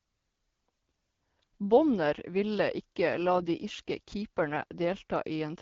Bonner ville ikke la de irske keeperne delta i en